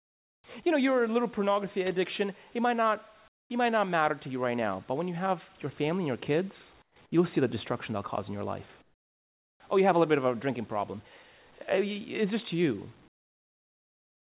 You know, your little pornography addiction, it might not it might not matter to you right now, but when you have your family and your kids, you'll see the destruction they'll cause in your life. Oh, you have a little bit of a drinking problem. Uh, it's just you.